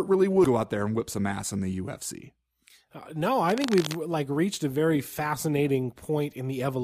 really would out there and whip some ass in the UFC. Uh, no, I think we've like reached a very fascinating point in the